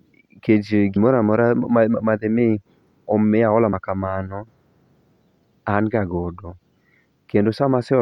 kech gimoramora ma demi omiya hola ma kamano an ga godo. Kendo sama ase